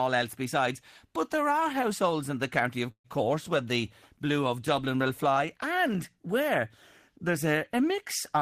all else besides. But there are households in the county, of course, where the blue of Dublin will fly, and where there's a, a mix